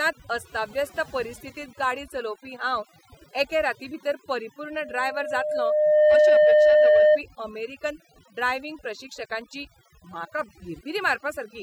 अस्ताव्यस्त परिस्थितींत गाडी चलोवपी हांव एके रातीभितर परिपूर्ण ड्रायवर जातलों अशी अपेक्षा दवरपी अमेरिकन ड्रायव्हिंग प्रशिक्षकांची म्हाका भिरभिरी मारपासारकी.